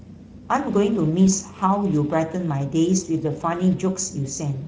I'm going to miss how you brighten my days with the funny jokes you sent